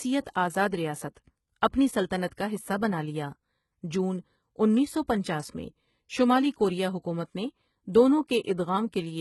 آزاد ریاست اپنی سلطنت کا حصہ بنا لیا جون انیس سو پنچاس میں شمالی کوریا حکومت نے دونوں کے ادغام کے لیے